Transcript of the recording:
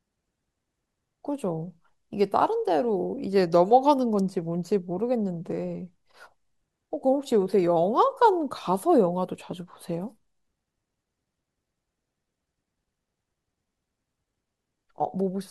그죠? 이게 다른 데로 이제 넘어가는 건지 뭔지 모르겠는데. 어, 그럼 혹시 요새 영화관 가서 영화도 자주 보세요? 어, 뭐